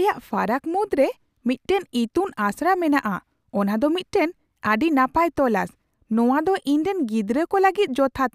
ᱨᱮᱭᱟᱜ ᱯᱷᱟᱨᱟᱠ ᱢᱩᱫᱽᱨᱮ ᱢᱤᱫᱴᱟᱝ ᱤᱛᱩᱱ ᱟᱥᱲᱟ ᱢᱮᱱᱟᱜᱼᱟ ᱚᱱᱟ ᱫᱚ ᱢᱤᱫᱴᱟᱝ ᱟᱹᱰᱤ ᱱᱟᱯᱟᱭ ᱛᱚᱞᱟᱥ ᱾ ᱱᱚᱶᱟ ᱫᱚ ᱤᱧ ᱨᱮᱱ ᱜᱤᱫᱽᱨᱟᱹ ᱠᱚ ᱞᱟᱹᱜᱤᱫ ᱡᱚᱛᱷᱟᱛᱟ